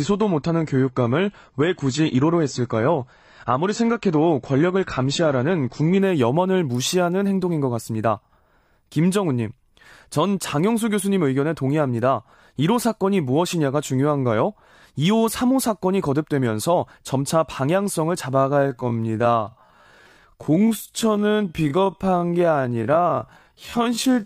기소도 못하는 교육감을 왜 굳이 1호로 했을까요? 아무리 생각해도 권력을 감시하라는 국민의 염원을 무시하는 행동인 것 같습니다. 김정우님, 전 장영수 교수님 의견에 동의합니다. 1호 사건이 무엇이냐가 중요한가요? 2호, 3호 사건이 거듭되면서 점차 방향성을 잡아갈 겁니다. 공수처는 비겁한 게 아니라 현실적인